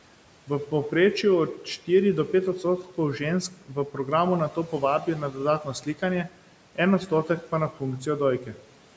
V povprečju od štiri do pet odstotkov žensk v programu nato povabijo na dodatno slikanje, en odstotek pa na punkcijo dojke.